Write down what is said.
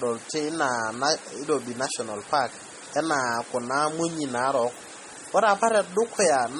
adol enaa kuna munyu narok ore apa tedukuya